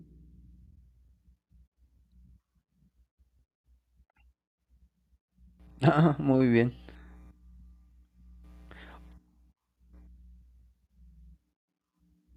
ah, muy bien.